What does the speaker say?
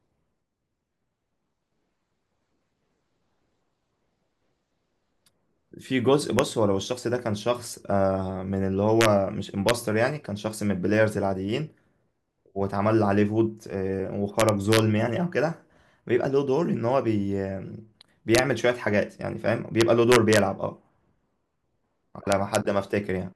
في جزء بص هو لو الشخص ده كان شخص آه، من اللي هو مش امبوستر يعني كان شخص من البلايرز العاديين واتعمل عليه فوت آه، وخرج ظلم يعني او كده بيبقى له دور ان هو بي بيعمل شويه حاجات يعني فاهم بيبقى له دور بيلعب اه على ما حد ما افتكر يعني